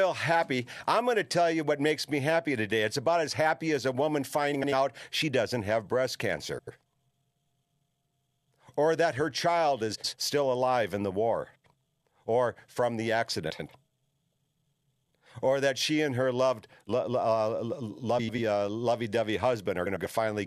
happy. I'm going to tell you what makes me happy today. It's about as happy as a woman finding out she doesn't have breast cancer or that her child is still alive in the war or from the accident or that she and her loved lo, uh, lovey uh, lovey-dovey husband are going to finally